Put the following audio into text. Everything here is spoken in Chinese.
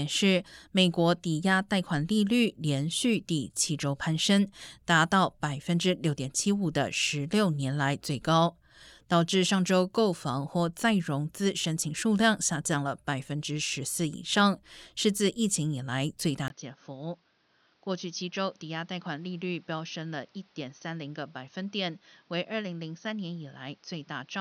示，美国抵押贷款利率连续第七周攀升，达到百分之六点七五的十六年来最高，导致上周购房或再融资申请数量下降了百分之十四以上，是自疫情以来最大减幅。过去七周，抵押贷款利率飙升了一点三零个百分点，为二零零三年以来最大涨